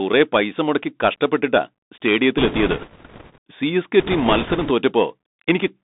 കുറെ പൈസ മുടക്കി കഷ്ടപെട്ടിട്ടാ സ്റ്റേഡിയത്തിൽ എത്തിയത്, സി.എസ്.കെ. ടീം മത്സരം തോറ്റപ്പോ എനിക്ക്